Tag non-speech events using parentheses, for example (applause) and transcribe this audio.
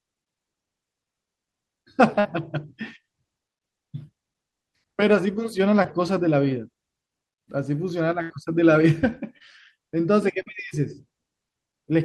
(laughs) Pero así funcionan las cosas de la vida. Así funcionan las cosas de la vida. (laughs) Entonces, ¿qué me dices? Le